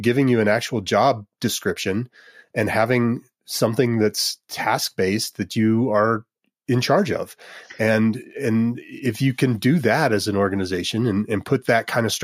giving you an actual job description and having something that's task based that you are in charge of and and if you can do that as an organization and, and put that kind of